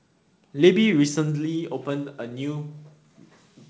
Libbie recently opened a new